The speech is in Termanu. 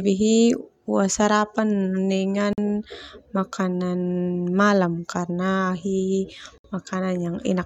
sarapan no dengan makanan malam karna au hi makananan yang enak.